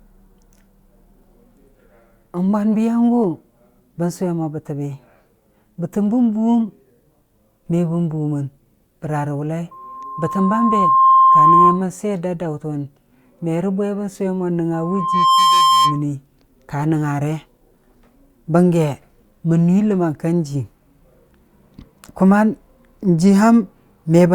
n'bwenbiyan gʊ bən sʊwe mo bətəbbi, bətən bən buuwum me bən bumən, bəra rə wʊllai? Bətəm bambe ka nəngngaimən swiyer da daʊtən wʊn, me rə bwe bən sʊwe mo nəngnga wurji ki ba bumani, ka nəngnga re, bangge, mən nuii ləmmang ka jiiyɨng, kuma n'jiiham me